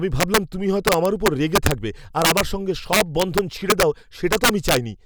আমি ভাবলাম তুমি হয়তো আমার ওপর রেগে থাকবে আর আমার সঙ্গে সব বন্ধন ছিঁড়ে দাও, সেটা তো আমি চাইনি।